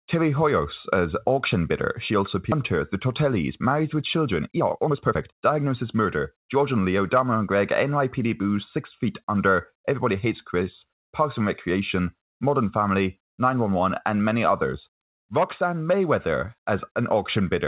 Terry Hoyos as auction bidder. She also appeared Hunter, The Tortellis, Married with Children, ER, Almost Perfect, Diagnosis Murder, George and Leo, Dharma and Greg, NYPD Blues, Six Feet Under, Everybody Hates Chris, Parks and Recreation, Modern Family, 911, and many others. Roxanne Mayweather as an auction bidder.